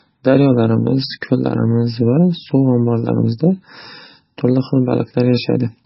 Daryolarimiz, ko'llarimiz va suv omborlarimizda turli xil baliqlar yashaydi